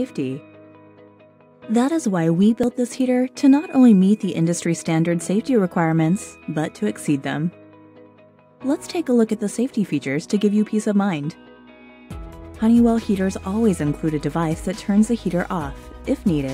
safety. That is why we built this heater to not only meet the industry standard safety requirements, but to exceed them. Let's take a look at the safety features to give you peace of mind. Honeywell heaters always include a device that turns the heater off, if needed,